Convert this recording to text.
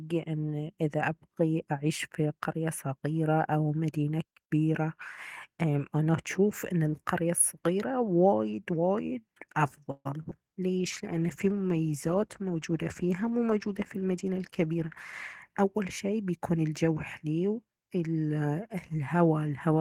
ان اذا ابغي اعيش في قرية صغيرة او مدينة كبيرة انا اشوف ان القرية الصغيرة وايد وايد افضل ليش لان في مميزات موجودة فيها مو موجودة في المدينة الكبيرة اول شي بيكون الجو حليو الهوا الهوا